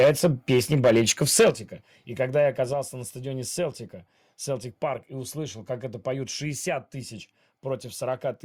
является песней болельщиков Селтика. И когда я оказался на стадионе Селтика, Селтик Парк, и услышал, как это поют 60 тысяч против 40